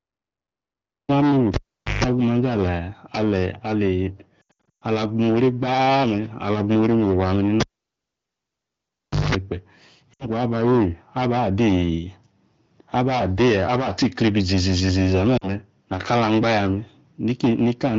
Eena imme ibuku nagu manzi ala gbumuri gbaaa one ala gbumuri iruame̱ nena kpe, inggwa aba ywioywi aba atsi ikribi iziziziza me̱me̱ nakali angba ya me̱. Nika